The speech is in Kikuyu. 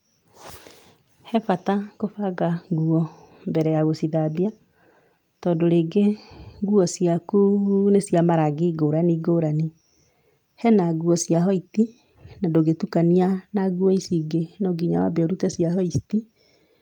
Hee bata kũbanga nguo mbere ya gũcithambia, tondũ rĩngĩ nguo ciaku nĩcia marangi ngũrani ngũrani. Hee na nguo cia hwaiti na ndũngĩtukania na nguo ici ingĩ, no nginya wambe ũrute cia hwaiti.